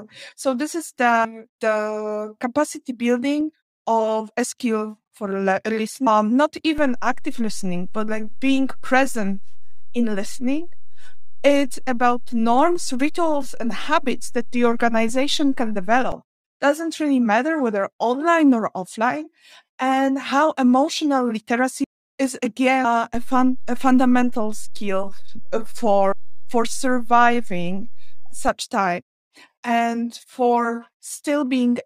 So this is the, the capacity building of a skill for le- listening, um, not even active listening, but like being present in listening. It's about norms, rituals, and habits that the organization can develop doesn't really matter whether online or offline, and how emotional literacy is again uh, a, fun, a fundamental skill uh, for for surviving such time and for still being